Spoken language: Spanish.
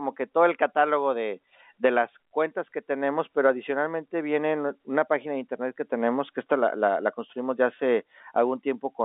como que todo el catálogo de, de las cuentas que tenemos, pero adicionalmente viene una página de internet que tenemos, que esta la, la construimos ya hace algún tiempo